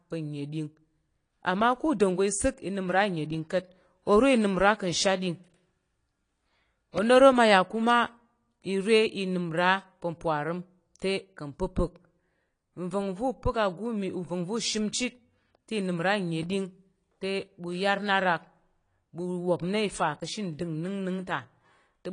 p neding ama ko udongo isik iga nəm ra pa neding kat oro inəm nra kan sheding onoro ma ya kuma ire inim ra pa parim te ka pa̱ pak te nva̱ngva̱ upal agumi nva̱ng va̱ u shi chit te nəm ura neding te bu yar na rak bu wop na ifa ka̱ she ndəng inu- nuta te